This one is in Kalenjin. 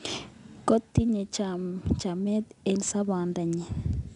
Kotinye chamet eng' somanet nyi